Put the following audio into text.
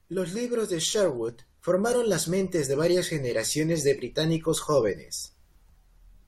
Los libros de Sherwood formaron las mentes de varias generaciones de británicos jóvenes.